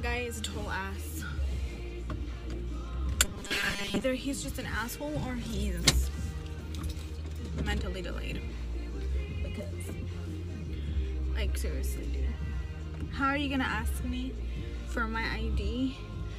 guy is a total ass. Either he's just an asshole or he's mentally delayed. Because, like, seriously, dude. How are you gonna ask me for my ID